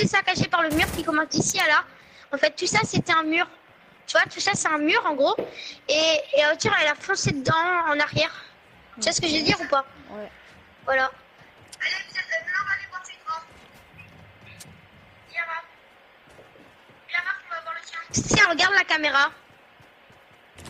est saccagé par le mur qui commence d'ici à là. En fait, tout ça, c'était un mur. Tu vois, tout ça, c'est un mur, en gros. Et, et la voiture, elle a foncé dedans, en arrière. Tu vois ce que je veux dire ou pas Ouais. Voilà. Allez, Si, regarde la caméra.